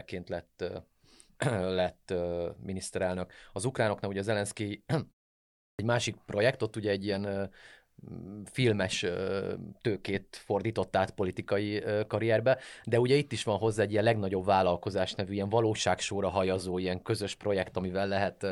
embereként lett, lett miniszterelnök. Az ukránoknak ugye Zelenszky az egy másik projekt, ott ugye egy ilyen filmes tőkét fordított át politikai karrierbe, de ugye itt is van hozzá egy ilyen legnagyobb vállalkozás nevű, ilyen valóságsóra hajazó, ilyen közös projekt, amivel lehet